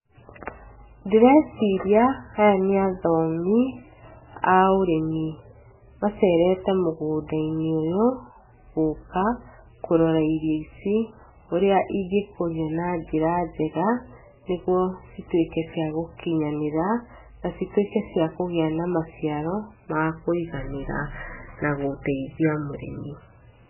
Ndĩreciria aya nĩ athomi a ũrĩmi, macerete mũgũnda-inĩ ũyũ gũka kũrora irio ici ũrĩa ingĩkũrio na njĩra njega, nĩguo cituĩke ciagũkinyanĩra, nacituĩke ciakũgĩa na maciaro ma kwĩiganĩra na gũteithia mũrĩmi.